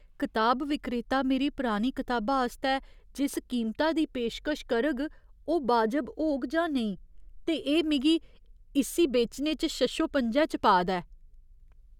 कताब विक्रेता मेरी परानी कताबा आस्तै जिस कीमता दी पेशकश करग ओह् बाजब होग जां नेईं, ते एह् मिगी इस्सी बेचने च शशोपंजै च पा दा ऐ।